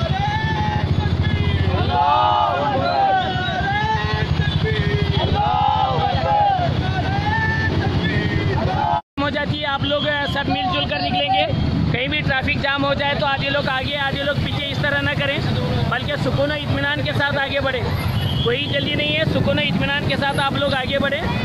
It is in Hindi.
ट्रैफिक जाम हो जाए तो आधे लोग आगे आधे लोग पीछे इस तरह ना करें बल्कि सुकून इतमान के साथ आगे बढ़े कोई जल्दी नहीं है सुकून इतमान के साथ आप लोग आगे बढ़ें